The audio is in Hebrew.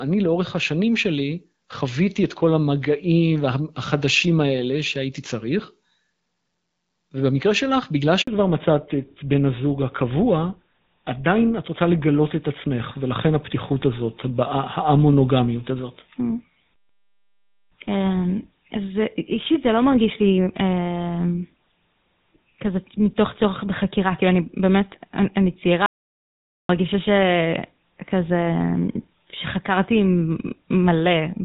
אני לאורך השנים שלי חוויתי את כל המגעים החדשים האלה שהייתי צריך, ובמקרה שלך, בגלל שכבר מצאת את בן הזוג הקבוע, עדיין את רוצה לגלות את עצמך, ולכן הפתיחות הזאת, המונוגמיות הזאת. אמ, אז אישית זה לא מרגיש לי... אמ, כזה מתוך צורך בחקירה כאילו אני באמת אני, אני צעירה מרגישה שכזה שחקרתי מלא